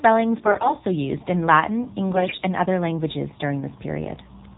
spellings were also used in Latin, English and other languages during this period.